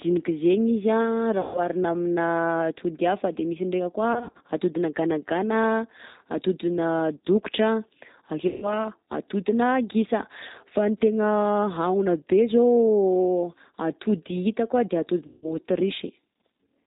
zaigny izy anh raha oharina aminà atody hafa, de misy ndraika koa atodinà ganagana, atodinà dokotra, akeo koa atodinà gisa, fa ny tegna ahona be izao atody hitako anh de atodinà autruche.